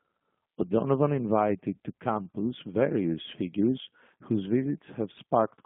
O'Donovan invited to campus various figures whose visits have sparked